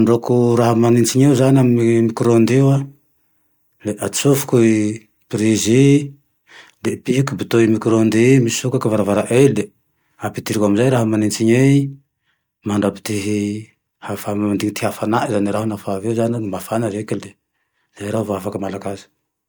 fandrahoako raha manintsiny io zane amy micro-ondes io, le atsofoky prizy i, le pihiko bouton micro-ondes iny, i misokaky varavaranie le ampidiriko amizay raha manintsiny e mandrampy ty hafa-mandiny hafanany zane raho, nafa avy eo zane mafana reke le zay raho vo afaky mangalaky aze